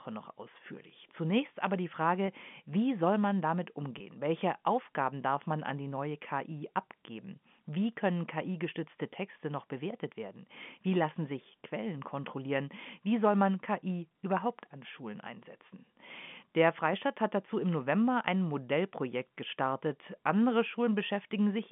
Woche noch ausführlich. Zunächst aber die Frage, wie soll man damit umgehen? Welche Aufgaben darf man an die neue KI abgeben? Wie können KI-gestützte Texte noch bewertet werden? Wie lassen sich Quellen kontrollieren? Wie soll man KI überhaupt an Schulen einsetzen? Der Freistaat hat dazu im November ein Modellprojekt gestartet. Andere Schulen beschäftigen sich